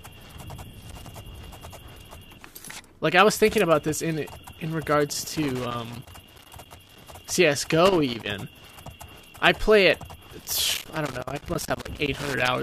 Like I was thinking about this in in regards to um, CS:GO even. I play it. I don't know. I must have like 800 hours